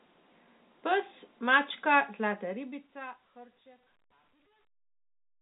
Pes, mačka, zlata ribica, hrček, papiga?